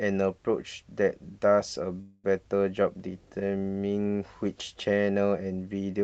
an approach that does a better job determining which channels and videos